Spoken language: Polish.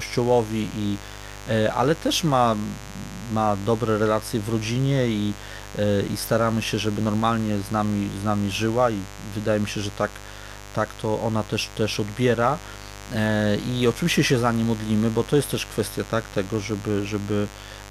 kościołowi i e, ale też ma, ma dobre relacje w rodzinie i, e, i staramy się, żeby normalnie z nami, z nami żyła i wydaje mi się, że tak, tak to ona też, też odbiera. E, I oczywiście się za nie modlimy, bo to jest też kwestia tak, tego, żeby, żeby